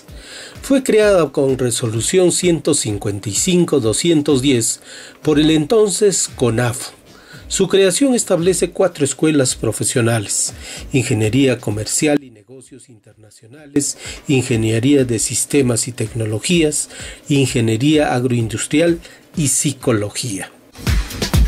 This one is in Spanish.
fue creada con resolución 155-210 por el entonces CONAF, su creación establece cuatro escuelas profesionales, Ingeniería Comercial Ingeniería de Sistemas y Tecnologías, Ingeniería Agroindustrial y Psicología.